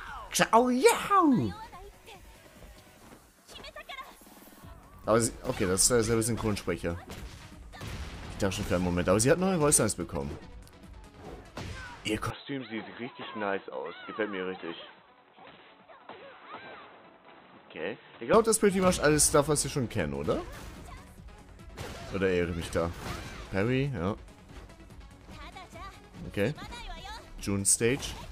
Ciao, yow! Aber sie, okay, das ist derselbe Synchronsprecher. Ich dachte schon für einen Moment. Aber sie hat neue Voice Lines bekommen. Ihr Kostüm sieht richtig nice aus. Gefällt mir richtig. Okay. Ich glaube, das ist pretty much alles Stuff, was wir schon kennen, oder? Oder ehre mich da? Perry, ja. Okay. June Stage.